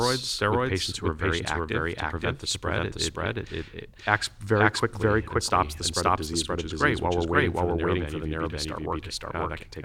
pulse steroids with patients who are very active to prevent the spread. It, it, it acts very quickly and stops the spread of disease, which is great, while we're waiting for the narrowband UVB to start working.